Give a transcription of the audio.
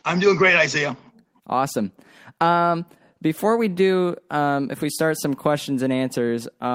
I'm doing great, Isaiah. Awesome. Um, before we do, um, if we start some questions and answers,